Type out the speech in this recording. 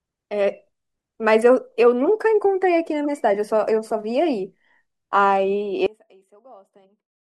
É, mas eu, eu nunca encontrei aqui na minha cidade, eu só, eu só vi aí. Aí, esse, esse eu gosto, hein?